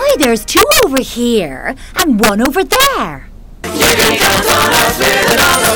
there's two over here and one over there. You can count on us with another